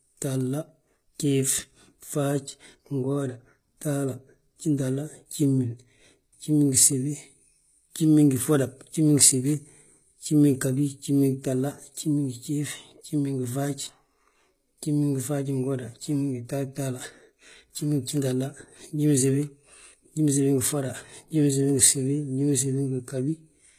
gtahla, jiif, faaj, ngooda, gtahla, gjintahla, gjimin, gjimin ngi gsibi, gjimin ngi ffoda, njimin ngi gsibi, njimin ngi ghabi, njimin ngi gtahla, njimin ngi gjiif, njimin ngi faaji, njimin ngi faajingooda, njimin ngi gtahtaala, njimin ngi gjintahla, njiminsibi, njiminsibi ngi ffoda, njiminsibi ngi gsibi, njiminsibi ngi ghabi,